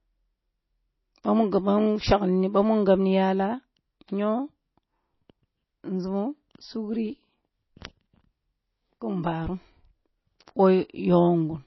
Boh wun gabawun shglini boh mun gabniyi a lahh nyo, nzumo, sugri, ku nbarum, who yogoh ngun